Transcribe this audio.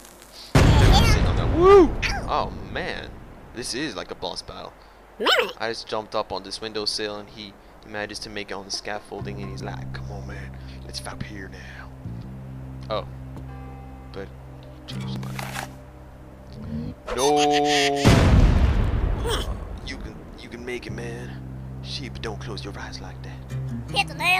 Woo! Oh, man. This is like a boss battle. I just jumped up on this windowsill and he manages to make it on the scaffolding and he's like, come on, man. Let's fight up here now. Oh. But he changed mind. No! make it, man. Sheep, don't close your eyes like that. Hit the nail